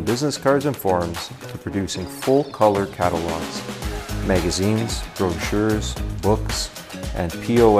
business cards and forms to producing full color catalogs magazines, brochures, books, and POS